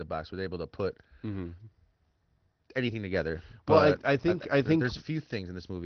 the box. Where they're able to put mm-hmm. anything together. But well, I, I think I, I think there's a few things in this movie